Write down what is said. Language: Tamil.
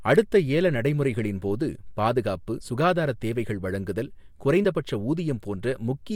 அடுத்த ஏல நடைமுறைகளின்போது பாதுகாப்பு, சுகாதாரத்தேவைகள் வழங்குதல், குறைந்தப்பட்ச ஊதியம் போன்ற முக்கிய